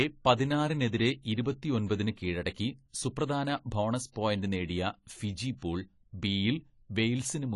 പതിനാറിനെതിരെ ഇരുപത്തിയൊമ്പതിന്‌ കീഴടക്കി സുപ്രധാന ബോണസ് പോയിന്റ് നേടിയ ഫിജി പൂൾ ബിയിൽ വെയിൽസിന്